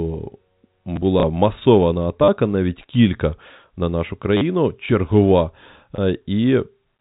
була масована атака, навіть кілька на нашу країну чергова. Е, і